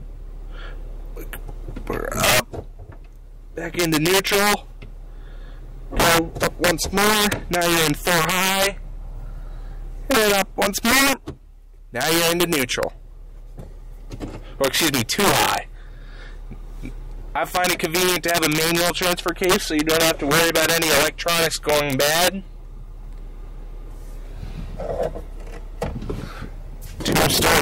her up, back into neutral, go up once more, now you're in four high, and then up once more, now you're into neutral. Or excuse me, two high. I find it convenient to have a manual transfer case so you don't have to worry about any electronics going bad. Two storage